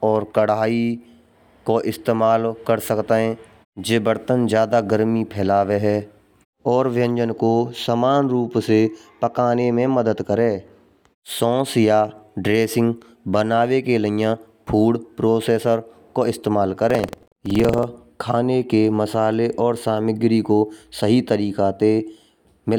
और कढ़ाई को इस्तेमाल कर सकते हैं। जह बर्तन ज्यादा गर्मी फैलावे है। और व्यंजन को समान रूप से पकाने में मदद करें। सॉस या ड्रेसिंग बनाने के लिए फूड प्रोसेसर को इस्तेमाल करें। यह खाने के मसाले और सामग्री को सही तरीके से